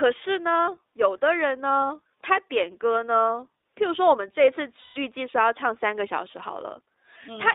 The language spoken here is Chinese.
可是呢，有的人呢，他点歌呢，譬如说我们这一次只预计说要唱三个小时好了，他